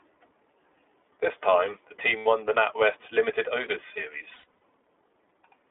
This time, the team won the NatWest limited overs series.